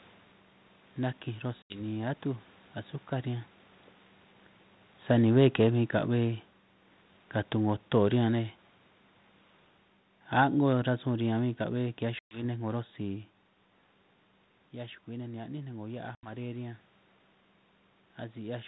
nakinj rosi ni atuj asucar riñanj, sani be kej bin ka'be katu 'ngo too riñan nej, a'ngo rasun riñan bin ka'be ki'hiaj nej 'ngo rosi, 'hiaj chugwi nej ni a'nin ninj 'ngoj hia'aj mare riñanj, asi 'hiaj